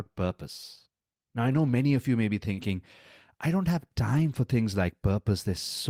purpose. Now, I know many of you may be thinking, I don't have time for things like purpose. There's so